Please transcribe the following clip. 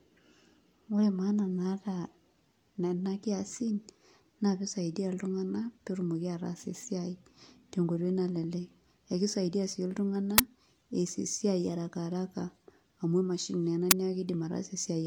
Ore maana naata nena kiasin, naa pisaidia iltung'anak petumoki ataas esiai tenkoitoi nalelek. Ekisaidia si iltung'anak ees esiai arakaraka, amu emashini neena neeku kidim ataasa esiai